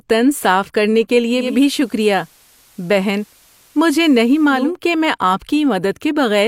برتن صاف کرنے کے لیے بھی شکریہ، بہن۔ مجھے نہیں معلوم کہ میں آپ کی مدد کے بغیر